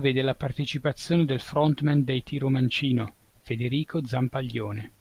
vede la partecipazione del frontman dei Tiromancino, Federico Zampaglione.